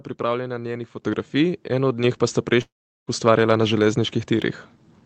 pripravljanja njenih fotografij, eno od njih pa sta prejšnji ustvarjala na železniških tirih.